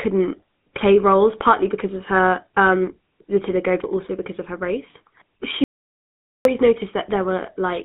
couldn't play roles, partly because of her um, vitiligo, but also because of her race. She always noticed that there were like